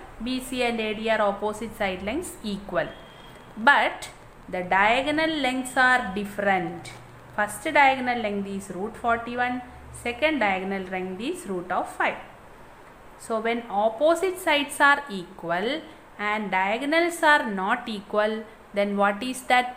BC and AD are opposite side lengths equal. But the diagonal lengths are different. First diagonal length is root 41, second diagonal length is root of 5. So when opposite sides are equal and diagonals are not equal, then what is that